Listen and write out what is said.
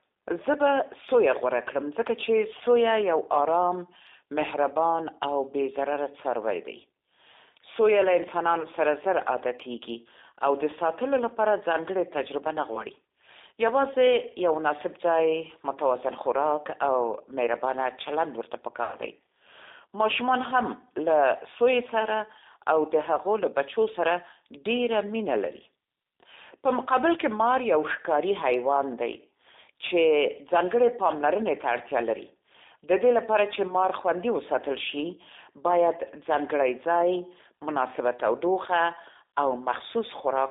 زه به سویه غوره کړم، ځکه چې سویه یو آرام، مهربان او بې‌ضرره څاروی دی. سویه له انسانانو سره زر عادتېږي او د ساتلو لپاره ځانګړې تجربه نه‌غواړي. یوازې یو مناسب ځای، متوازن خوراک او مهربانه چلند ورته پکار دی. ماشومان هم له سویې سره او د هغو له بچو سره ډېره مینه لري. په مقابل کې، مار یو ښکاری حیوان دی چې ځانګړې پاملرنې ته اړتیا لري. د دې لپاره چې مار خوندي وساتل شي، باید ځانګړی ځای، مناسبه تودوخه او مخصوص خوراک